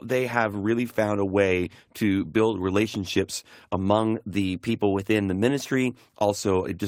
they have really found a way to build relationships among the people within the ministry, also just